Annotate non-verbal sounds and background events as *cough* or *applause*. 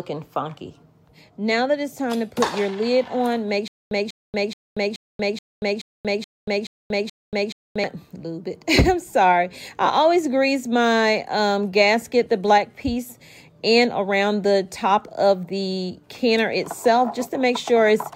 looking funky. Now that it's time to put your lid on, make lube it, *laughs* I'm sorry. I always grease my um, gasket, the black piece, and around the top of the canner itself just to make sure it's